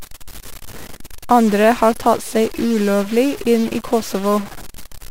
Andre har tatt seg ulovlig inn i Kosovo.